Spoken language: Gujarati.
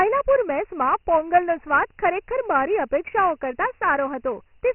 માયલાપુર મેસમાં પોંગલનો સ્વાદ ખરેખર મારી અપેક્ષાઓ કરતાં સારો હતો. તે